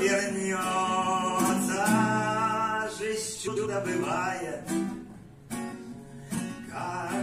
вернется. живая, как